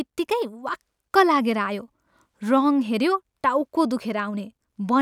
बित्तिकै वाक्क लागेर आयो। रङ हेऱ्यो, टाउको दुखेर आउने!